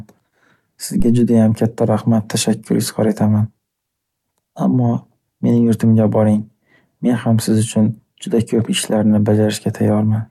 Sizga judayam katta rahmat, tashakkur izhor etaman. Ammo mening yurtimga boring. Men ham siz uchun juda ko’p ishlarni bajarishga tayyorman.